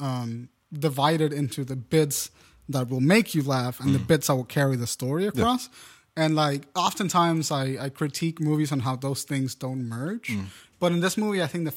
um, divided into the bits that will make you laugh and mm. the bits that will carry the story across. Yeah. And like oftentimes I, I critique movies on how those things don't merge. Mm. But in this movie, I think the